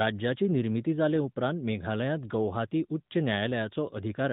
राज्याची निर्मिती जाले उपरांत मेघालयांत गौहाती उच्च न्यायालयाचो अधिकार